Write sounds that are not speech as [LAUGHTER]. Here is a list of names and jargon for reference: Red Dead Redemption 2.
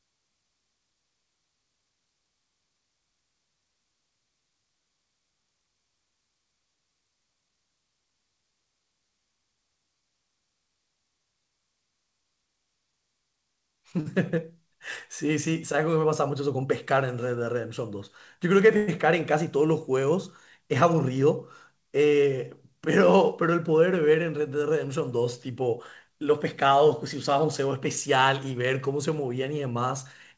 [LAUGHS] Sí, sí, ¿sabes algo que me pasa mucho eso con pescar en Red Dead Redemption dos. Yo creo que pescar en casi todos los juegos es aburrido, eh, pero, pero el poder ver en Red Dead Redemption dos tipo, los pescados, si usabas un cebo especial y ver cómo se movían y demás